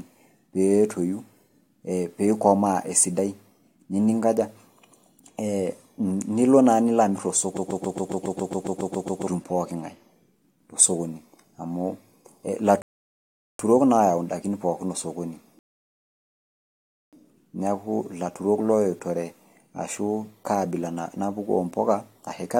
peetoyu peikomaa esidai nilo naa amir te sokoni netum pooking'ae te sokoni amu ilaturok naa loyau indaiki